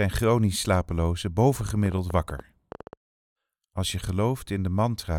chronisch slapelozen bovengemiddeld wakker. Als je gelooft in de mantra